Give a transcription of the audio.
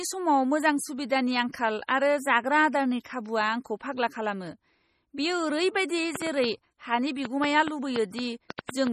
समाव मोजां सुबिदानि आंखाल आरो जाग्रा आदारनि खाबुआ आंखौ फाग्ला खालामो। बेयो ओरैबायदि जेरै हानि बिगुमाया लुबैयो दि जों